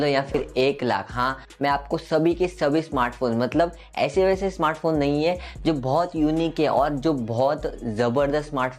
लो या फिर एक लाख हाँ मैं आपको सभी के सभी स्मार्टफोन मतलब ऐसे वैसे स्मार्टफोन नहीं है जो बहुत यूनिक है और जो बहुत ज़बरदस्त स्मार्टफोन